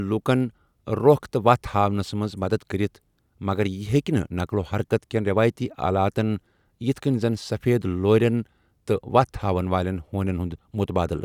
لوٗکَن رۄخ تہٕ وتھ ہاونَس منٛز مدد کٔرِتھ، مگر یہِ ہٮ۪کہِ نہٕ نقل و حرکتٕ کین رٮ۪وٲیتی آلاتن یِتھہٕ کٔنۍ زن سفید لورٮ۪ن تہٕ وتھ ہاوَن والین ہونٮ۪ن ہُند مُتبٲدِل